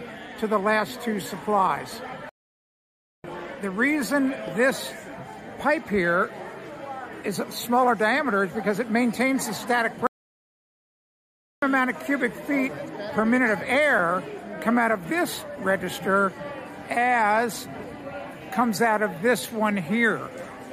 to the last two supplies. the reason this pipe here is a smaller diameter is because it maintains the static amount of cubic feet per minute of air come out of this register as comes out of this one here.